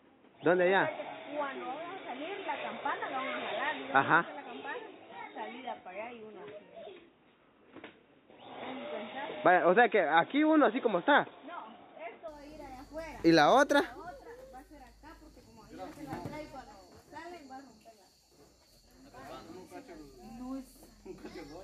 ¿Dónde allá? Cuando vamos a salir, la campana la vamos a jalar. salida para allá y o sea que aquí uno así como está. No, esto va a ir allá afuera. ¿Y la otra? La otra va a ser acá porque como la salen va a romperla.